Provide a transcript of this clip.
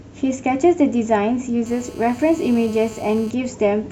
he sketches the designs uses reference images and gives them